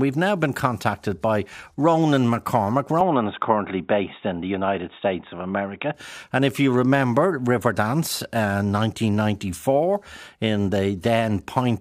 We've now been contacted by Ronan McCormack. Ronan is currently based in the United States of America. And if you remember Riverdance uh, 1994 in the then Point